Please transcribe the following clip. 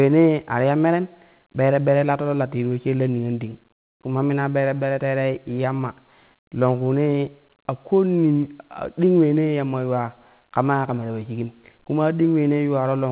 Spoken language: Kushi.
uleenee ati ya merem ɓere ɓere lattoro latti ti poshaari la niyon ding kuma mina ɓere ɓere teerei yamma longkuunee a koulan ding uleenee yamm yuula kama ya kama ta ule shigin kuma a ding ulee nee